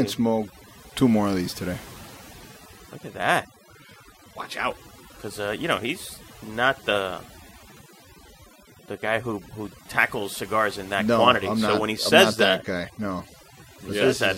can smoke two more of these today. Look at that! Watch out, because uh, you know he's not the the guy who who tackles cigars in that no, quantity. I'm so not, when he says that, that, guy, no. He says that